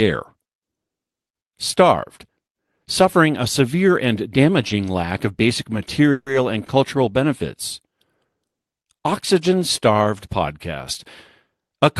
air. Starved suffering a severe and damaging lack of basic material and cultural benefits. Oxygen Starved Podcast, a